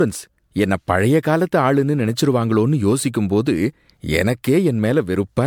students என்னை பழைய காலத்து ஆளுன்னு நினைச்சிருவாங்களோன்னு யோசிக்கும் போது எனக்கே என் மேல வெறுப்பா